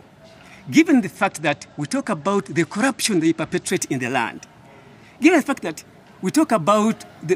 given the fact that we talk about the corruption they perpetrate in the land, given the fact that we talk about the,